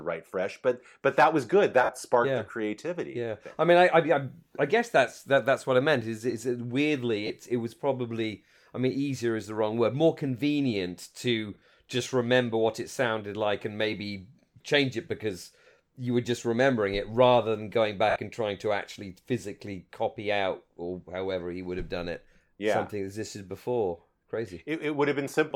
write fresh but but that was good that sparked yeah. the creativity yeah i mean I, I i guess that's that that's what i meant is is it weirdly it, it was probably i mean easier is the wrong word more convenient to just remember what it sounded like and maybe change it because you were just remembering it rather than going back and trying to actually physically copy out or however he would have done it yeah. something that existed before crazy it, it, would have been simple